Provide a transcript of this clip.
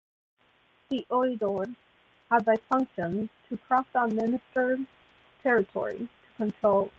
The Oidor had by functions to cross the administered territory to control